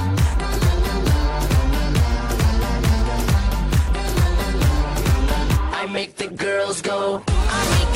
make the girls go.